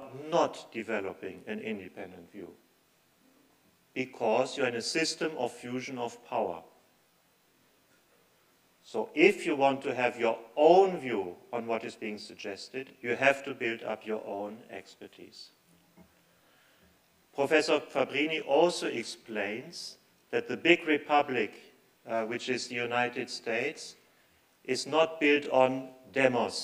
not developing an independent view because you're in a system of fusion of power. So, if you want to have your own view on what is being suggested, you have to build up your own expertise. Professor Fabbrini also explains that the big republic, uh, which is the United States, is not built on demos.